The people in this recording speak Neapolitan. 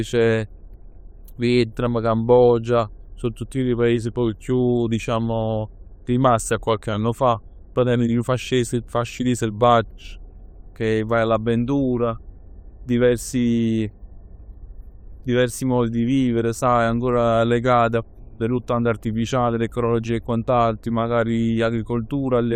invece Vietnam, Cambogia, so tutt chelli paesi nu poc chiù diciamo rimasti a qualche anno fa. Poj ten chillu fascino selvaggio che vai all'avventura, diversi diversi modi di vivere, sai, ancora legati all'intelligenza artificiale, tecnologia e quant'altro, magari agricoltura e